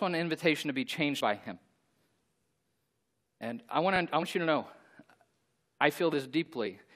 an invitation to be changed by Him. And I want, to, I want you to know, I feel this deeply